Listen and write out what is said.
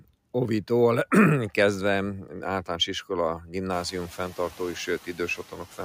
Ovitól kezdve általános iskola, gimnázium fenntartói, sőt idős otthonok